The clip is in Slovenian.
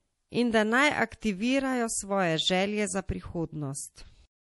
In da naj aktivirajo svoje želje za prihodnost.